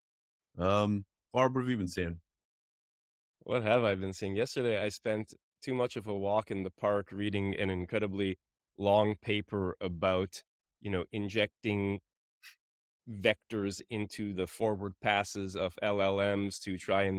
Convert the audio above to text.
Um, Farb, what have you been seeing? What have I been seeing? Yesterday, I spent too much of a walk in the park reading an incredibly long paper about, you know, injecting vectors into the forward passes of LLMs to try and